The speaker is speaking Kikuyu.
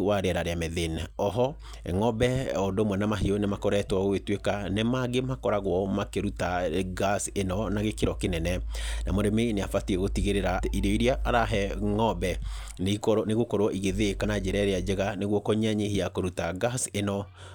wa rĩera rĩa methane. Oho, ng'ombe o ũndũ ũmwe na mahiũ nĩ makoretwo gũgĩtuĩka, nĩ mangĩ makoragwo makĩruta gas ĩno na gĩkĩro kĩnene. Na mũrĩmi nĩ abatiĩ gũtigĩrĩra atĩ, irio irĩa arahe ng'ombe, nĩ igũkorwo igĩthĩĩka na njĩra ĩrĩa njega nĩguo kũnyihanyihia kũruta gas ĩno,